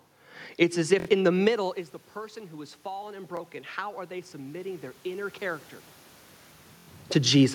It's as if in the middle is the person who is fallen and broken. How are they submitting their inner character to Jesus?